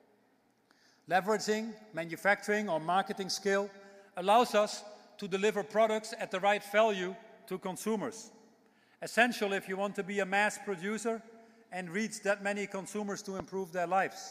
Leveraging manufacturing or marketing skill allows us to deliver products at the right value to consumers. Essential if you want to be a mass producer and reach that many consumers to improve their lives.